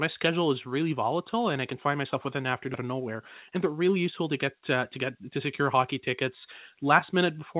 my schedule is really volatile and I can find myself with an afternoon out of nowhere. And they're really useful to get uh, to get to secure hockey tickets last minute before